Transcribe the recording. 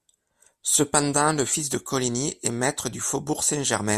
Cependant le fils de Coligny est maître du faubourg Saint-Germain,